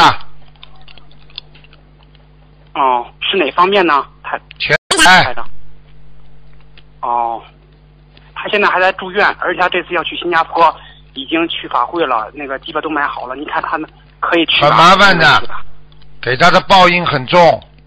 了。哦，是哪方面呢？他钱财。哦，他现在还在住院，而且他这次要去新加坡，已经去法会了，那个基本都买好了。你看，他们可以去很麻烦的，给他的报应很重。